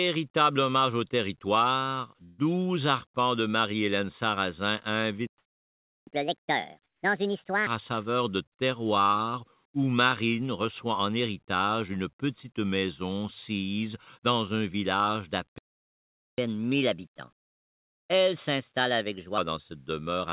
Véritable hommage au territoire, douze arpents de Marie-Hélène Sarrazin invitent le lecteur dans une histoire à saveur de terroir où Marine reçoit en héritage une petite maison sise dans un village d'à peine mille habitants elle s'installe avec joie dans cette demeure